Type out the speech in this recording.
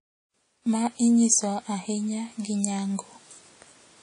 ma inyiso ahinya gi nyango.